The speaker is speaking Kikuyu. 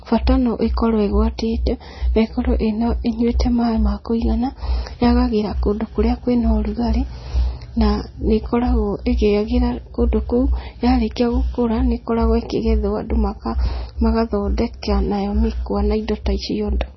bata no ĩkorwo ĩgwatĩte na ĩkorwo ĩnyuĩte maĩ ma kũigana. Yagagĩra kũndũ kũrĩa kwĩna ũrugarĩ na nĩĩkoragwo ĩkĩagĩra kũndũ kũu, yarĩkia gũkũra nĩĩkoragwo ĩkĩgethwo andũ magathondeka nayo mĩkwa na indo ta ciondo.